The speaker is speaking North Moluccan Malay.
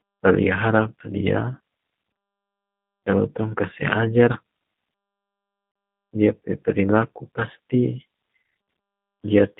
pelihara pa dia perlu tong kase ajar dia pe perilaku pasti dia